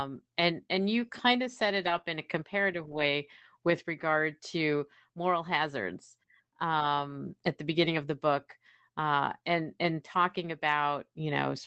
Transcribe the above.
and and you kind of set it up in a comparative way with regard to moral hazards um, at the beginning of the book, uh, and and talking about you know